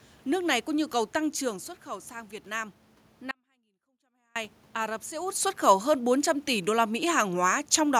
nước này có nhu cầu tăng trưởng xuất khẩu sang Việt Nam. Năm Ả Rập Xê Út xuất khẩu hơn 400 tỷ đô la Mỹ hàng hóa, trong